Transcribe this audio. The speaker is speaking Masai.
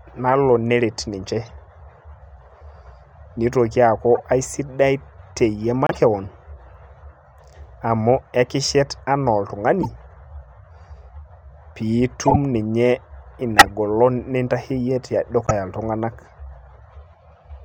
nalo neret ninche. Nitoki aku aisidai teyie makeon, amu ekishet enaa oltung'ani, piitum ninye inagolon nintasheyie tedukuya iltung'anak.